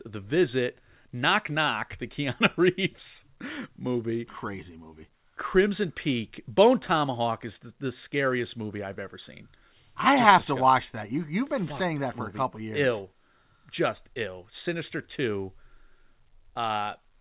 The Visit, Knock Knock, the Keanu Reeves movie. Crazy movie. Crimson Peak, Bone Tomahawk is the, the scariest movie I've ever seen. I have to watch that. You you've been saying that for movie. a couple years. Ill, just ill. Sinister Two. Uh,